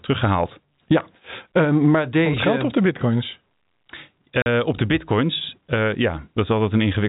teruggehaald. Ja, ehm, maar deze... het geld of de bitcoins? op de bitcoins, ja, dat is altijd een ingewikkeld